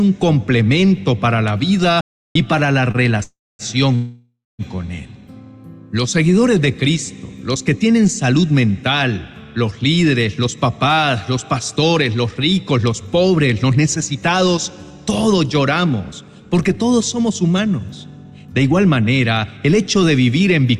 un complemento para la vida y para la relación con Él. Los seguidores de Cristo, los que tienen salud mental, los líderes, los papás, los pastores, los ricos, los pobres, los necesitados, todos lloramos, porque todos somos humanos. De igual manera, el hecho de vivir en